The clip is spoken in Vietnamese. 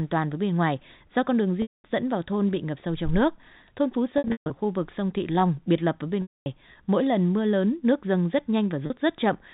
toàn với bên ngoài do con đường duy dẫn vào thôn bị ngập sâu trong nước. Thôn Phú Sơn nằm ở khu vực sông Thị Long, biệt lập với bên ngoài. Mỗi lần mưa lớn, nước dâng rất nhanh và rút rất chậm